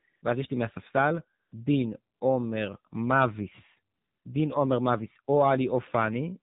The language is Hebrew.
ואז יש לי מהספסל דין עומר מאביס, דין עומר מאביס או עלי או פאני,